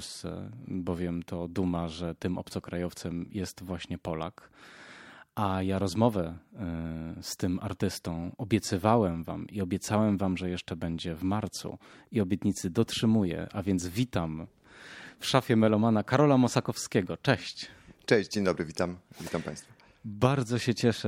Polsce, bowiem to duma, że tym obcokrajowcem jest właśnie Polak. A ja rozmowę e, z tym artystą obiecywałem wam i obiecałem wam, że jeszcze będzie w marcu i obietnicy dotrzymuję, a więc witam w szafie melomana Karola Mosakowskiego. Cześć. Cześć, dzień dobry, witam, witam Państwa. Bardzo się cieszę,